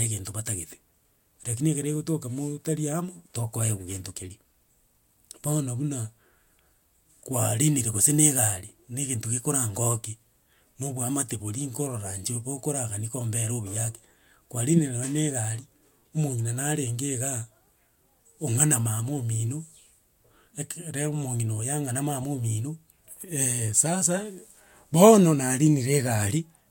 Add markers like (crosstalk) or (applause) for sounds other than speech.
egento batagete, rakini ekere egotoka motari amo tokoewa gento keria. Bono buna kwarinire gose na egari, na egento gekora ngokia, na obwamate boria nkorora inche bokoragani kombera obuya ake, kwarinire nonye na egari, omong'ina narenge igaa ong'ana mama omino, ekero omong'ina oyo ang'ana mama omino. (hesitation) sasa, bono narinire egari